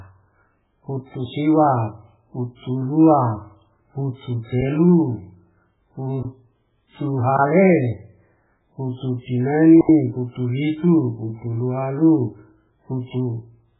utusiwa, utulua, pututelu, putuhale, pututinini, utuhitu, utulualu,